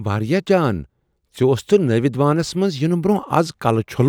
واریاہ جان! ژےٚ اوستھٕ نٲود وانس منٛز ینہٕ برٛۄنٛہہ از کلہٕ